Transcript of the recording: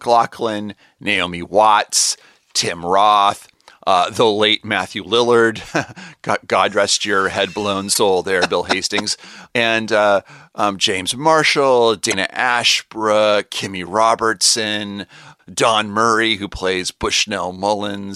MacLachlan, Naomi Watts, Tim Roth, uh, the late Matthew Lillard. God rest your head blown soul there, Bill Hastings. And uh, um, James Marshall, Dana Ashbrook, Kimmy Robertson. Don Murray, who plays Bushnell Mullins.